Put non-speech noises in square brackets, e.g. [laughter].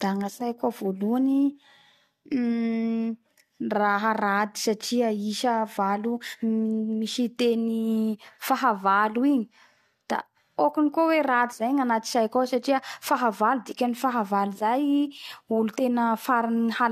da midika ho [unintelligible] chance fahombiaza ny isa dimy agnamiko da gnatsaiko ao lafa to lafa mahita isa dimy iaho da ny fahaterahako